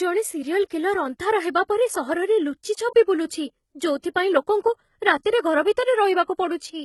ଜଣେ serial killer ଅନ୍ଧାର ହେବା ପରେ ସହରରେ ଲୁଚି ଛପି ବୁଲୁଛି, ଯୋଉଥିପାଇଁ ଲୋକଙ୍କୁ ରାତିରେ ଘର ଭିତରେ ରହିବାକୁ ପଡ଼ୁଛି।